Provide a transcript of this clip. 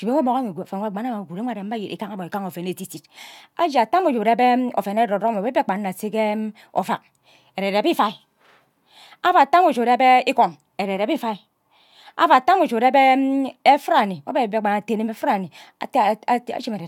oven nwo agbana anna uguru enwe arem mma anyni igaha ghon igaha oven edit aje ate anu wu reb oven edodomo wo mbiakpan anna ase ovak ere reb wai aba ate ame uje ureb bhe igon ere reb ovai ava ate amme uju reb bhe efurani ame mbiakpan atene mme efurani ate aje mme